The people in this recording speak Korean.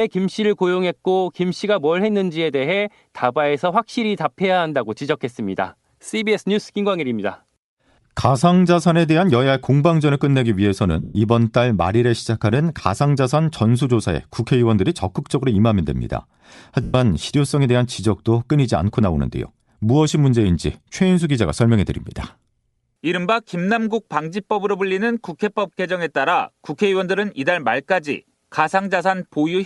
김 씨를 고용했고 김 씨가 뭘 했는지에 대해 다바에서 확실히 답해야 한다고 지적했습니다. CBS 뉴스 김광일입니다. 가상자산에 대한 여야의 공방전을 끝내기 위해서는 이번 달 말일에 시작하는 가상자산 전수조사에 국회의원들이 적극적으로 임하면 됩니다. 하지만 실효성에 대한 지적도 끊이지 않고 나오는데요. 무엇이 문제인지 최인수 기자가 설명해 드립니다. 이른바 김남국 방지법으로 불리는 국회법 개정에 따라 국회의원들은 이달 말까지 가상자산 보유